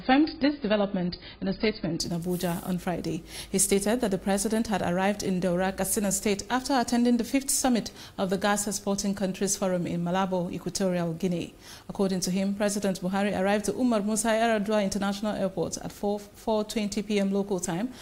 confirmed this development in a statement in Abuja on Friday. He stated that the President had arrived in Daura, Katsina State after attending the fifth summit of the Gas Exporting Countries Forum in Malabo, Equatorial Guinea. According to him, President Buhari arrived to Umar Musa Yar'Adua International Airport at 4, 4.20 p.m. local time